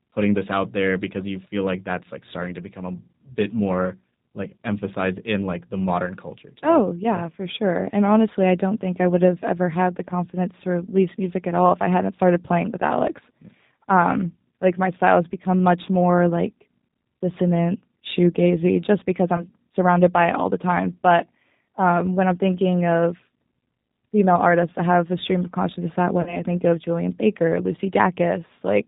putting this out there because you feel like that's like starting to become a bit more like emphasized in like the modern culture too. Oh yeah, yeah, for sure. And honestly, I don't think I would have ever had the confidence to release music at all if I hadn't started playing with Alex. Yeah. Um, like my style has become much more like dissonant, shoegazy, just because I'm surrounded by it all the time. But um, when I'm thinking of female artists that have a stream of consciousness that way, I think of Julien Baker, Lucy Dacus, like